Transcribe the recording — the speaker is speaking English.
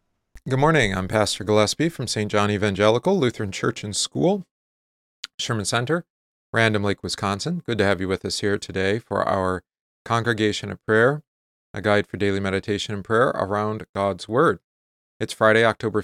Good morning. I'm Pastor Gillespie from St. John Evangelical Lutheran Church and School, Sherman Center, Random Lake, Wisconsin. Good to have you with us here today for our Congregation of Prayer, a guide for daily meditation and prayer around God's Word. It's Friday, October